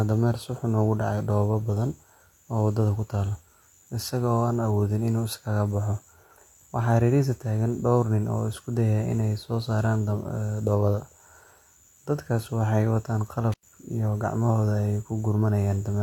dameer si xun ugu dhacay dhoobo badan oo wadada ku taalla, isagoo aan awoodin inuu iskaga baxo. Waxaa hareerihiisa taagan dhowr nin oo isku dayaya inay ka soo saaraan dhoobada. Dadkaasi waxay wataan qalab iyo gacmohooda ay ku gurmanayaan